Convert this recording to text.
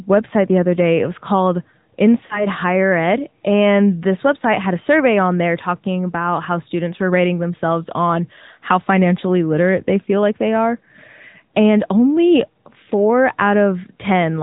website the other day. It was called Inside Higher Ed. And this website had a survey on there talking about how students were rating themselves on how financially literate they feel like they are. And only four out of 10,